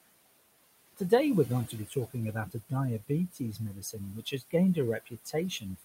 Today, we're going to be talking about a diabetes medicine which has gained a reputation for leading